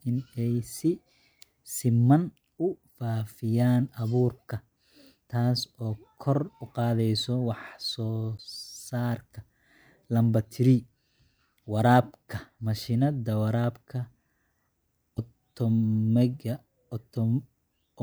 in ay si siman u faafiyaan abuurka, taas oo kor u qaadaysa wax soo saarka. 3. **Waraabka**: Mashiinnada waraabka